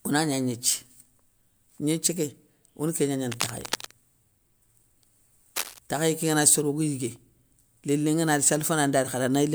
ona gna gnéthié, gnéthié ké oni kén gna gnana takhayé. Takhayé ké gana soré oga yigué, lélé ngana ri sali fana ndari khadi ana yilé